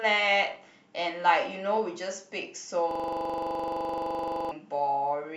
flat and like you know you just speak so